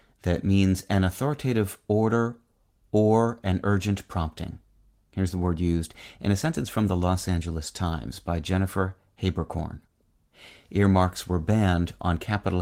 that means an authoritative order or an urgent prompting. Here's the word used in a sentence from the Los Angeles Times by Jennifer Haberkorn. Earmarks were banned on Capitol